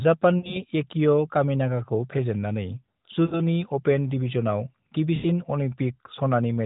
जापाननि एकियो कामिनागाखौ फेजेननानै जुड'नि अपेन डिबिजनाव गिबिसिन अलिम्पिक सनानि